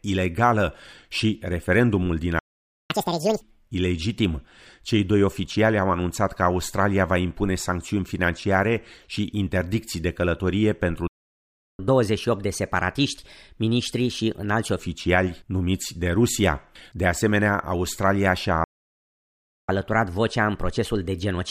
ilegală și referendumul din aceste regiuni ilegitim. Cei doi oficiali au anunțat că Australia va impune sancțiuni financiare și interdicții de călătorie pentru 28 de separatiști, miniștri și înalți oficiali numiți de Rusia. De asemenea, Australia și-a alăturat vocea în procesul de genocid